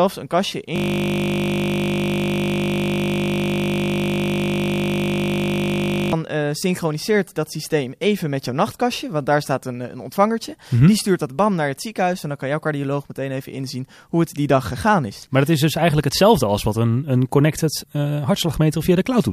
zelfs een kastje ingebouwd dan eh, synchroniseert dat systeem even met jouw nachtkastje, want daar staat een, eh, een ontvangertje. Mhm. Die stuurt dat bam naar het ziekenhuis en dan kan jouw cardioloog meteen even inzien hoe het die dag gegaan is. Maar dat is dus eigenlijk hetzelfde als wat een, een connected uh, hartslagmeter via de cloud